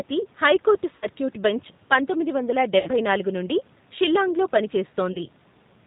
High court circuit bench పంతొమ్మిది వందల డబ్బై నాలుగు నుండి షిల్లాంగ్లో పనిచేస్తోంది.